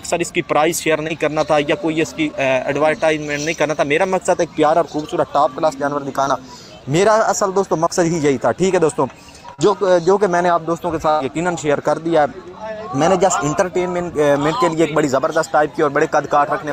मकसद इसकी price share नहीं करना था या कोई इसकी एडवर्टाइजमेंट नहीं करना था मेरा मकसद एक प्यार और खूबसूरत टॉप क्लास जानवर दिखाना मेरा असल दोस्तों मकसद ही यही था ठीक है दोस्तों जो जो कि मैंने आप दोस्तों के साथ यकीनन शेयर कर दिया है मैंने जस्ट इंटरटेनमेंट मेंट के लिए एक बड़ी ज़बरदस्त टाइप की और बड़े कद काट रखने